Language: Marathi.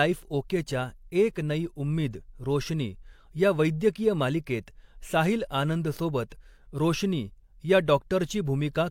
लाइफ ओकेच्या एक नई उम्मीद रोशनी या वैद्यकीय मालिकेत साहिल आनंद सोबत रोशनी या डॉक्टरची भूमिका